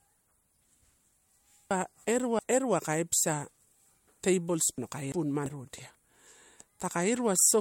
na erua aka episa table spoon umano kai irudia. Taka irua